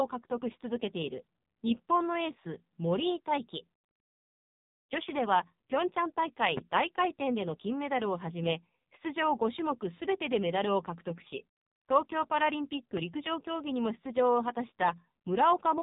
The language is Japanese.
を獲得し続けている日本のエース森井大輝女子ではピョンチャン大会大回転での金メダルをはじめ出場5種目すべてでメダルを獲得し東京パラリンピック陸上競技にも出場を果たした村岡